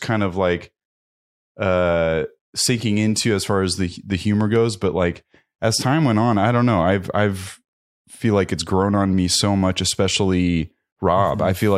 kind of like uh sinking into as far as the the humor goes, but like as time went on, I don't know. I've I've feel like it's grown on me so much, especially Rob. Mm-hmm. I feel